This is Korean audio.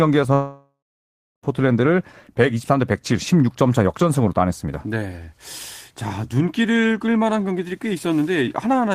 경기에서는 포틀랜드를 123대 107, 16점 차 역전승으로 따냈습니다. 네. 자, 눈길을 끌만한 경기들이 꽤 있었는데 하나하나씩